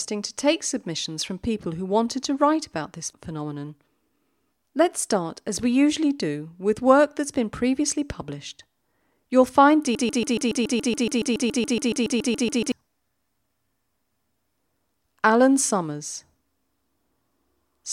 to take submissions from people who wanted to write about this phenomenon. Let's start, as we usually do, with work that's been previously published. You'll find Alan Summers